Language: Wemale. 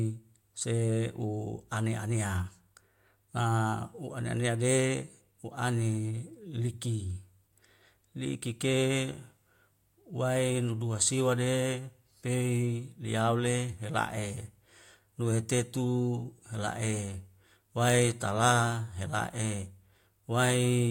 se u ane anea a u ane anea le u ane liki liki ke wae ludua siwa de pei liyaule hela'e kua hetetu hela'e wae tala hela'e wae